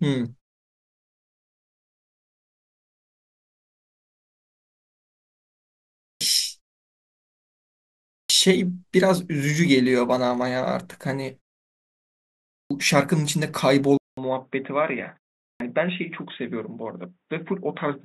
Hmm. ş- şey biraz üzücü geliyor bana ama ya artık hani bu şarkının içinde kaybolma muhabbeti var ya. Yani ben şeyi çok seviyorum bu arada ve full o tarz